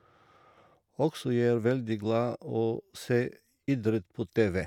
Også jeg er veldig glad å se idrett på TV.